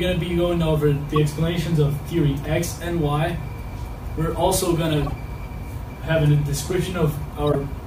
going to be going over the explanations of theory X and Y. We're also going to have a description of our